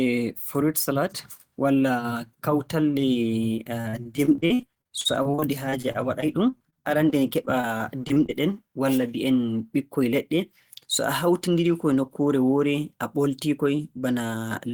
'fruit salad' walla kawtalle dimɗe, so a woodi haaje a waɗay-ɗum. Arannde ni, keɓaa dimɗe ɗen walla mbi'en ɓikkoy leɗɗe, so a hawtindirii-koy nokkuure woore a ɓoltii-koy, bana